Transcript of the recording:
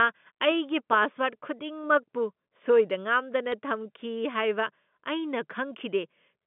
ꯑꯩꯒꯤ ꯄꯥꯁꯋꯔ꯭ꯗ ꯈꯨꯗꯤꯡꯃꯛꯄꯨ ꯁꯣꯏꯗ ꯉꯥꯝꯗꯅ ꯊꯝꯈꯤ ꯍꯥꯏꯕ ꯑꯩꯅ ꯈꯪꯈꯤꯗꯦ꯫